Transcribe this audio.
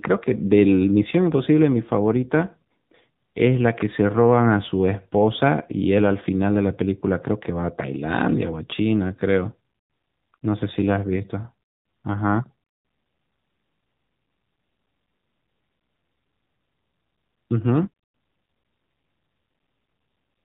creo que de Misión Imposible mi favorita es la que se roban a su esposa y él al final de la película creo que va a Tailandia o a China, creo. No sé si la has visto. Ajá. Ujú.